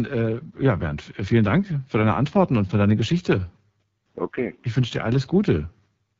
äh, ja, Bernd, vielen Dank für deine Antworten und für deine Geschichte. Okay. Ich wünsche dir alles Gute.